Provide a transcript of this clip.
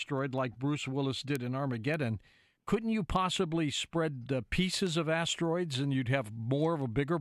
asteroid like Bruce Willis did in Armageddon. Couldn't you possibly spread the pieces of asteroids and you'd have more of a bigger